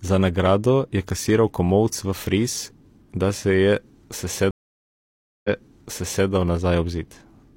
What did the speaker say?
Za nagrado je kasiral komolec v fris, da se je sesedel nazaj ob zid.